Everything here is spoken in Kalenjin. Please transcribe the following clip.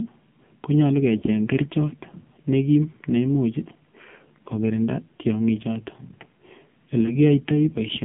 konyolu kecheng' kerichot nekim neimuch kokirinda tiong'ichoton ole kiyoitoi boishoni